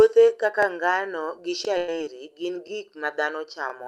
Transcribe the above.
Puothe kaka ngano gi shayiri gin gik ma dhano chamo